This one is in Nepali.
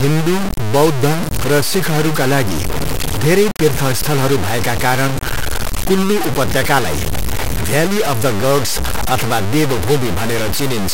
हिन्दू, बौद्ध र सिखहरूका लागि धेरै तीर्थस्थलहरू भएका कारण कुल्लु उपत्यकालाई भ्याली अफ द गड्स अथवा देवभूमि भनेर चिनिन्छ।